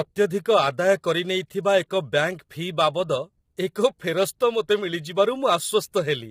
ଅତ୍ୟଧିକ ଆଦାୟ କରିନେଇଥିବା ଏକ ବ୍ୟାଙ୍କ ଫି ବାବଦ ଏକ ଫେରସ୍ତ ମୋତେ ମିଳିଯିବାରୁ ମୁଁ ଆଶ୍ୱସ୍ତ ହେଲି।